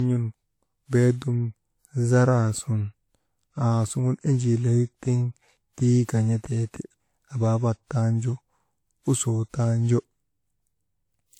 gan̰nun beedum zaraa sun aasuŋun enjii layik tiŋ tii kaa n̰ateeti, abaabat taanju, usoo taanju,